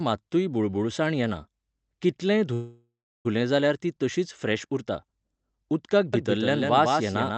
मात्तूय बुळबूळसाण येना. कितलेंय धुलें जाल्यार ती तशीच फ्रेश उरता. उदकाक भितरल्यान वास येना आनी एकदम टिकावू